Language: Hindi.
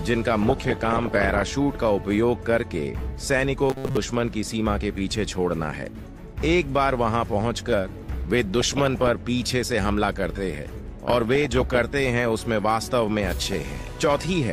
जिनका मुख्य काम पैराशूट का उपयोग करके सैनिकों को दुश्मन की सीमा के पीछे छोड़ना है एक बार वहां पहुंचकर वे दुश्मन पर पीछे से हमला करते हैं और वे जो करते हैं उसमें वास्तव में अच्छे हैं चौथी है